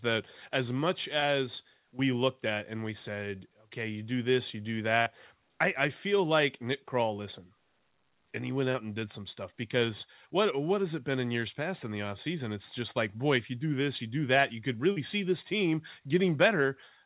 that as much as we looked at and we said, okay, you do this, you do that. I, I feel like Nick Krall, listen, and he went out and did some stuff because what what has it been in years past in the offseason? It's just like, boy, if you do this, you do that, you could really see this team getting better.